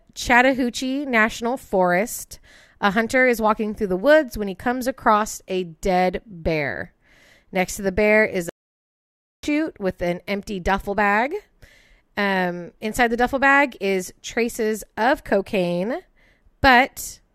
Chattahoochee National Forest, a hunter is walking through the woods when he comes across a dead bear. Next to the bear is parachute with an empty duffel bag. Um, inside the duffel bag is traces of cocaine, but